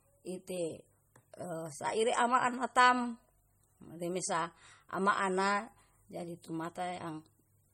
ite e saire ama ana tam remesa ana ama jadi tumata ang